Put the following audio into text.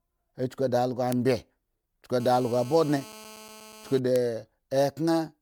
a chuku da also bye chuku da algo ba ondne chuku da ekhreŋ